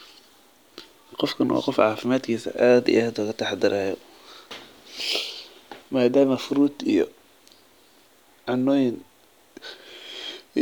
Qof kano waa qof caafimaadkiisa aad iyo aado ka tax darayo. Maadaama fruit iyo cannoyn,